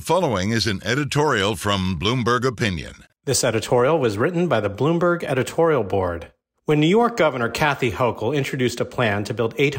following is an editorial from Bloomberg Opinion. This editorial was written by the Bloomberg Editorial Board. When New York Governor Kathy Hochul introduced a plan to build